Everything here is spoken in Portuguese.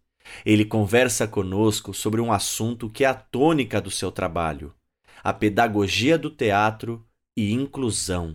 Ele conversa conosco sobre um assunto que é a tônica do seu trabalho: a pedagogia do teatro e inclusão.